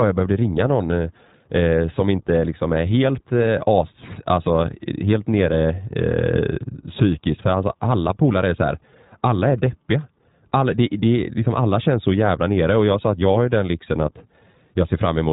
att jag behövde ringa någon Eh, som inte liksom är helt eh, as, alltså helt nere eh, psykiskt för alltså alla polare är så här, alla är deppiga. Alla, det, det, liksom alla känns så jävla nere och jag sa att jag har ju den lyxen att jag ser fram emot